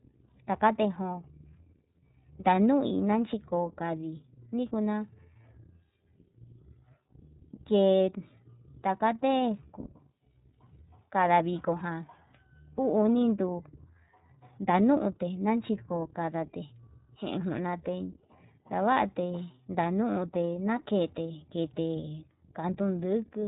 taka tejo'ó nandui nachiko kandii ndikuna ke takate kanda viko ján, uu uni nduu nandute nachiko kandate jen njuna te'e ndavate ndanute na'a kete kete kanduu nduukuu